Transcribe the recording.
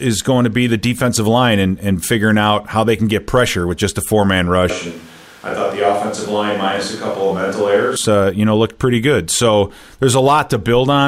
is going to be the defensive line and, and figuring out how they can get pressure with just a four man rush. And I thought the offensive line, minus a couple of mental errors, uh, you know, looked pretty good. So there's a lot to build on,